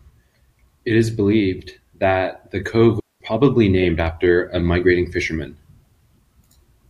It is believed that the cove probably named after a migrating fisherman.